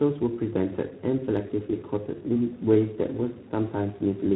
were presented and selectively quoted in ways that were sometimes misleading